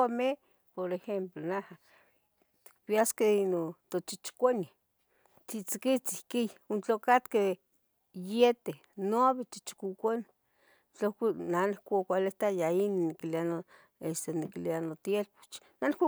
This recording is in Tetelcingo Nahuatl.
por ejemplo naha ticpiasqueh inon de tochichicuanih tzihtziquitzin ihquin tlocatqueh iete, naui chichiconcuani tla ohcon nah ocuaihtaya inon quilbia este niquilbia notielpoch nah noihcon